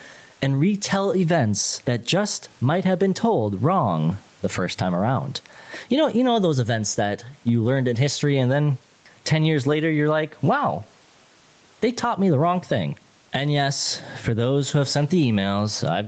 and retell events that just might have been told wrong the first time around. You know, you know those events that you learned in history and then 10 years later you're like, "Wow, they taught me the wrong thing." And yes, for those who have sent the emails, I've